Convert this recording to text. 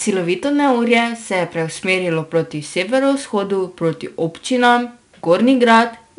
Silovito neurje se je preusmerilo proti severovzhodu, proti občinam Gornji Grad